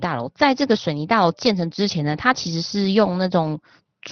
大楼，在这个水泥大楼建成之前呢，它其实是用那种